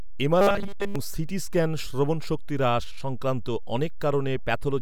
MRI এবং CT scan শ্রবণশক্তি হ্রাস সংক্রান্ত অনেক কারণের প্যাথলজি